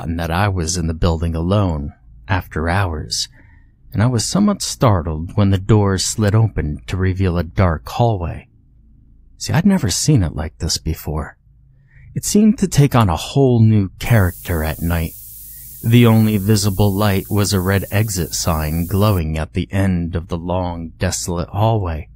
that I was in the building alone after hours, and I was somewhat startled when the doors slid open to reveal a dark hallway. See, I'd never seen it like this before. It seemed to take on a whole new character at night. The only visible light was a red exit sign glowing at the end of the long, desolate hallway,